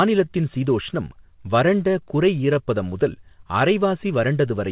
மாநிலத்தின் சீதோஷ்ணம் வறண்ட குறை ஈரப்பதம் முதல் அரைவாசி வறண்டது